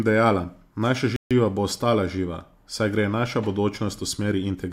dejala: "Naša Živa bo ostala živa, saj gre naša bodočnost v smeri